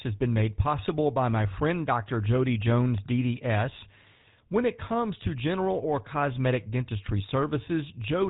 has been made possible by my friend Dr. Jody Jones, DDS. When it comes to general or cosmetic dentistry services, Jody